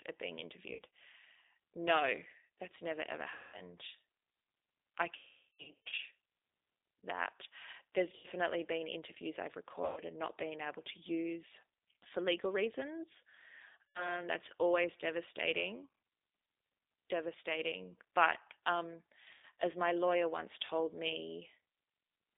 at being interviewed? No, that's never ever happened. I can gauge that. There's definitely been interviews I've recorded and not been able to use for legal reasons. that's always devastating. Devastating. But um, as my lawyer once told me